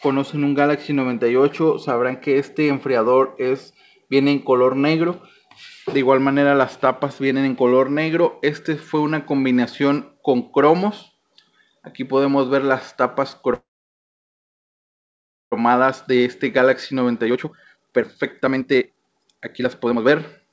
conocen un Galaxy 98 sabrán que este enfriador es, viene en color negro. De igual manera las tapas vienen en color negro. Este fue una combinación con cromos. Aquí podemos ver las tapas cromadas de este Galaxy 98 perfectamente. Aquí las podemos ver